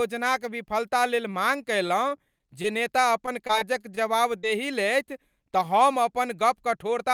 परियोजनाक विफलता लेल माँग कयलहुँ जे नेता अपन काजक जवाबदेही लेथि तऽ हम अपन गप कठोरतासँ